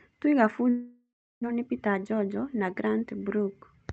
Twiga Foods nĩ Peter Njonjo na Grant Brooke.